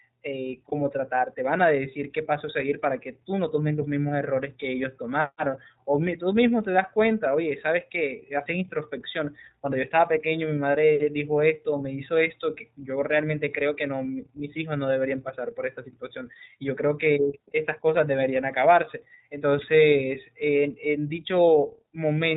eh, cómo tratar, te van a decir qué paso seguir para que tú no tomes los mismos errores que ellos tomaron. O mi- tú mismo te das cuenta, oye, ¿sabes que Haces introspección. Cuando yo estaba pequeño, mi madre dijo esto, me hizo esto, que yo realmente creo que no, mi- mis hijos no deberían pasar por esta situación. Y yo creo que estas cosas deberían acabarse. Entonces, en, en dicho momento,